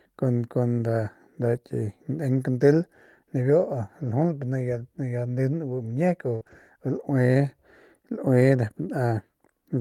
kun nda ki laliñ kantil nibiu ljulp nibiu ya neun biu miñiek laue laue nep n a nda